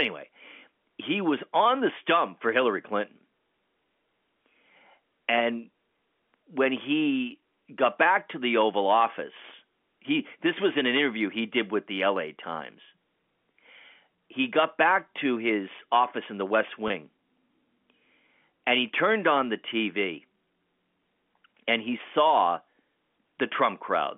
anyway, he was on the stump for Hillary Clinton, and when he got back to the Oval Office, he this was in an interview he did with the L.A. Times he got back to his office in the West Wing and he turned on the TV and he saw the Trump crowds.